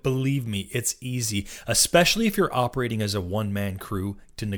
believe me, it's easy, especially if you're operating as a one man crew, to